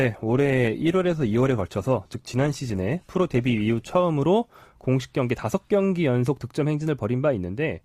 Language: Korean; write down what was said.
네. 올해 1월에서 2월에 걸쳐서 즉 지난 시즌에 프로 데뷔 이후 처음으로 공식 경기 5경기 연속 득점 행진을 벌인 바 있는데